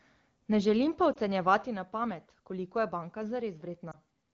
Ne želim pa ocenjevati na pamet, koliko je banka zares vredna.